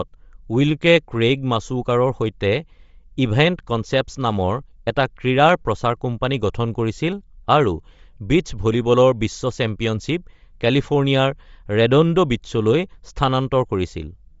Wilke Craig মাচুওকাৰ সৈতে event concepts নামৰ এটা ক্ৰীড়াৰ প্ৰচাৰ কোম্পানী গঠন কৰিছিল আৰু বীচ্চ ভলিবলৰ বিশ্ব চেম্পিয়নশ্বিপ কেলিফোৰ্নিয়াৰ ৰেডন্ডো বীচ্চলৈ স্থানান্তৰ কৰিছিল।